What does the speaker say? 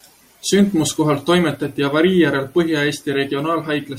Sündmuskohalt toimetati avarii järel Põhja-Eesti regionaalhaiglasse